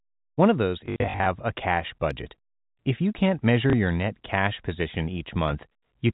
One of those is to have a cash budget. If you can't measure your net cash position each month, you